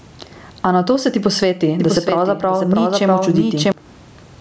A nato se ti posveti, da se pravzaprav ni čemu čuditi.